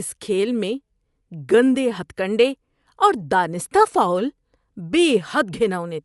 ‏اس کھیل میں گندے ہتھکنڈے اور دانستہ فاؤل بے حد گھناونے